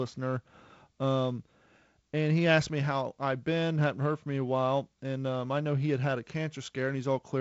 listener. Um, and he asked me how I've been, hadn't heard from me a while. And um, I know he had had a cancer scare and he's all clear.